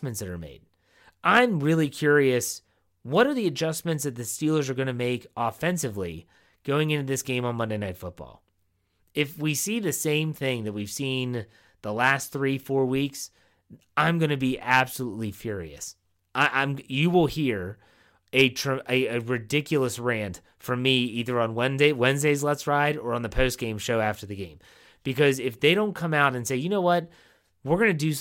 that are made. I'm really curious what are the adjustments that the Steelers are going to make offensively going into this game on Monday Night Football. If we see the same thing that we've seen the last three, four weeks, I'm going to be absolutely furious. I, am You will hear a, a, a ridiculous rant from me either on Wednesday Wednesday's Let's Ride or on the post game show after the game, because if they don't come out and say, you know what, we're going to do